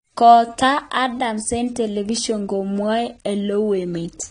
Kotaak Adams eng television komwae oleu emet